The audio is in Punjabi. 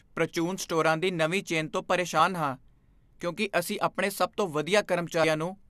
ਪ੍ਰਚੂਨ ਸਟੋਰਾਂ ਦੀ ਨਵੀਂ ਚੇਨ ਤੋਂ ਪਰੇਸ਼ਾਨ ਹਾਂ, ਕਿਉਂਕਿ ਅਸੀਂ ਆਪਣੇ ਸਭ ਤੋਂ ਵਧੀਆ ਕਰਮਚਾਰੀਆਂ ਨੂੰ